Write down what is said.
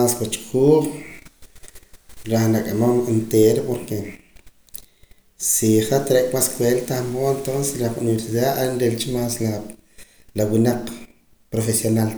más wach juuj reh na q'amaam oontera porque si hat re' aka pa escuela tah mood entonces reh universidad ah na nrilicha más la winaq profesional